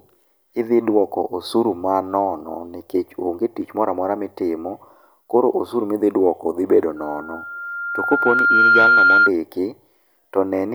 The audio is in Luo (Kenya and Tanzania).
idhi duoko osuru manono nikech onge tich moramora mtiimo, koro osuru midhi duoko dhi bedo nono. To kapo ni in jalno mondiki, to neni